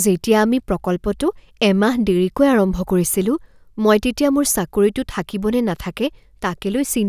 যেতিয়া আমি প্ৰকল্পটো এমাহ দেৰিকৈ আৰম্ভ কৰিছিলোঁ, মই তেতিয়া মোৰ চাকৰিটো থাকিব নে নাথাকে তাকে লৈ